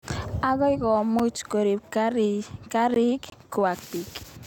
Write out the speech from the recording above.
Akoi komuch korip korik kwak piik.